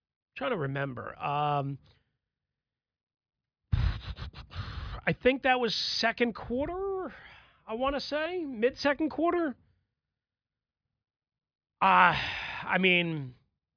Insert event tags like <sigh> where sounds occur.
trying to remember. Um, <sighs> I think that was second quarter I want to say, mid second quarter. Uh, I mean,